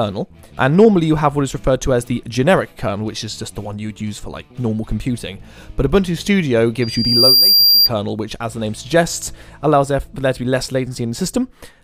kernel, and normally you have what is referred to as the generic kernel, which is just the one you'd use for like normal computing. But Ubuntu Studio gives you the low latency kernel, which as the name suggests, allows there to be less latency in the system,